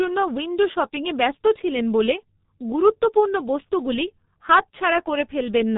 জন্য উইন্ডো শপিংয়ে ব্যস্ত ছিলেন বলে গুরুত্বপূর্ণ বস্তুগুলি হাত ছাড়া করে ফেলবেন